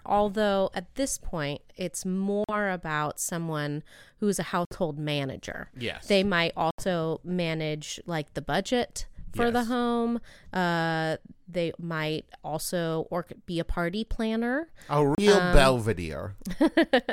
Although at this point, it's more about someone who's a household manager. Yes, they might also manage like the budget for yes. the home. Uh, they might also or be a party planner. A real um, Belvedere.